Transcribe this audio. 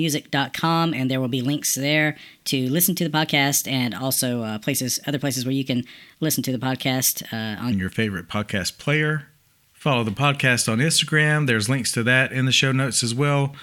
WNCOriginalMusic.com and there will be links there to listen to the podcast and also uh, places, other places where you can listen to the podcast uh, on your favorite podcast player. Follow the podcast on Instagram. There's links to that in the show notes as well